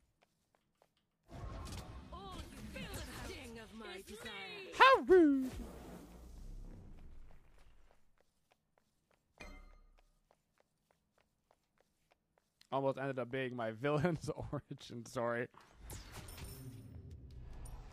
How rude. Almost ended up being my villain's origin story.